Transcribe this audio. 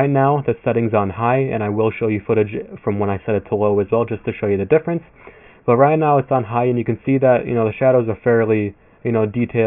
now, the setting's on high, and I will show you footage from when I set it to low as well, just to show you the difference. But right now, it's on high, and you can see that, you know, the shadows are fairly, you know, detailed.